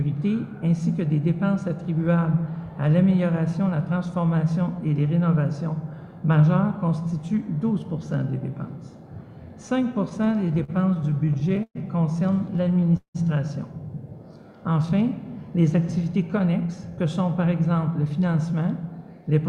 sécurité, ainsi que des dépenses attribuables à l'amélioration, la transformation et les rénovations majeures constituent 12 des dépenses. 5 des dépenses du budget concernent l'administration. Enfin, les activités connexes, que sont par exemple le financement, les